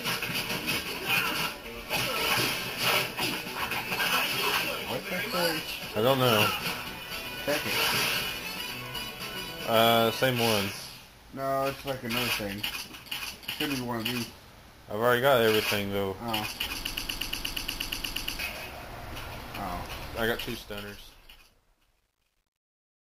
What the? I don't know. Second. Uh, same one. No, it's like another thing. It should be one of these. I've already got everything though. Oh. Oh. I got two stunners.